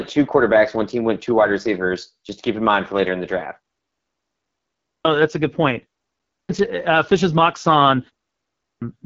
two quarterbacks. One team went two wide receivers. Just to keep in mind for later in the draft. no, that's a good point. uh, Fish's Moxon.